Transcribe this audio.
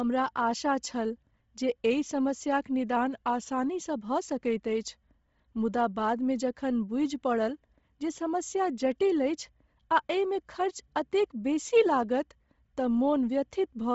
हमरा आशा छल जे एहि समस्याक निदान आसानीसँ भऽ सकैत अछि, मुदा बादमे जखन बूझि पड़ल जे समस्या जटिल अछि आ एहिमे खर्च एतेक बेसी लागत तँ मोन व्यथित भऽ